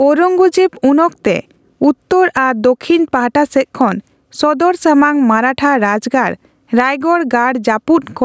ᱳᱨᱚᱝᱜᱚᱡᱮᱵ ᱩᱱᱚᱠᱛᱮ ᱩᱛᱛᱚᱨ ᱟᱨ ᱫᱟᱠᱷᱤᱱ ᱯᱟᱦᱴᱟ ᱥᱮᱪ ᱠᱷᱚᱱ ᱥᱚᱫᱚᱨ ᱥᱟᱢᱟᱝ ᱢᱟᱨᱟᱴᱷᱟ ᱨᱟᱡᱜᱟᱲ ᱨᱟᱭᱜᱚᱲ ᱜᱟᱲ ᱡᱟᱯᱩᱫ